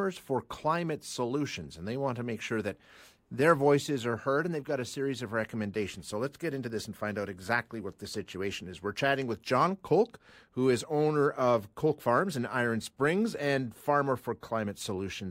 for Climate Solutions. And they want to make sure that their voices are heard and they've got a series of recommendations. So let's get into this and find out exactly what the situation is. We're chatting with John Kolk, who is owner of Kolk Farms in Iron Springs and Farmer for Climate Solutions